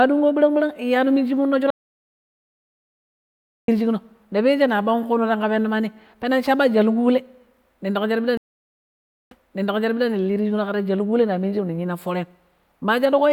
ɗunguƙo ɓirang ɓirang iyano minji monno shuran ti shikno na peshe na ɓang'um ƙuno tanƙo pennọ mandi peneng shaaɓa jwal kule nindang shaɗu piɗa ning li ti shikno ƙaɗech jwal kule na minji ning yina fooroim, ma shaɗuƙoi